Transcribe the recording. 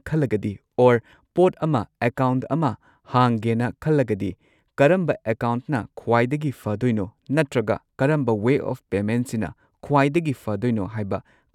ꯈꯜꯂꯒꯗꯤ ꯑꯣꯔ ꯄꯣꯠ ꯑꯃ ꯑꯦꯀꯥꯎꯟꯠ ꯑꯃ ꯍꯥꯡꯒꯦꯅ ꯈꯜꯂꯒꯗꯤ ꯀꯔꯝꯕ ꯑꯦꯀꯥꯎꯟꯠꯅ ꯈ꯭ꯋꯥꯏꯗꯒꯤ ꯐꯗꯣꯏꯅꯣ ꯅꯠꯇ꯭ꯔꯒ ꯀꯔꯝꯕ ꯋꯦ ꯑꯣꯐ ꯄꯦꯃꯦꯟꯠꯁꯤꯅ ꯈ꯭ꯋꯥꯏꯗꯒꯤ ꯐꯗꯣꯏꯅꯣ ꯍꯥꯏꯕ